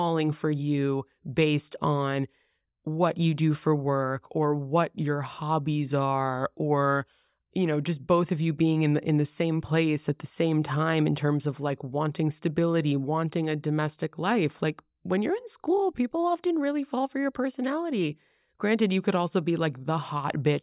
falling for you based on what you do for work or what your hobbies are or you know just both of you being in the in the same place at the same time in terms of like wanting stability wanting a domestic life like when you're in school people often really fall for your personality Granted, you could also be like the hot bitch